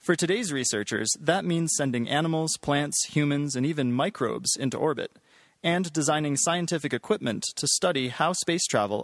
For today's researchers, that means sending animals, plants, humans, and even microbes into orbit, and designing scientific equipment to study how space travel